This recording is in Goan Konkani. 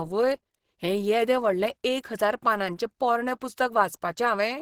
आवय, हें येदें व्हडलें एक हजार पानांचें पोरणें पुस्तक वाचपाचें हावें!